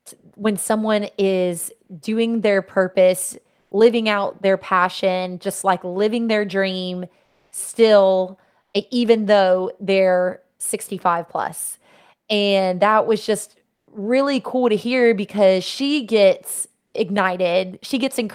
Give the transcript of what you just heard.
when someone is doing their purpose, living out their passion, just like living their dream, still, even though they're 65 plus. And that was just really cool to hear because she gets ignited, she gets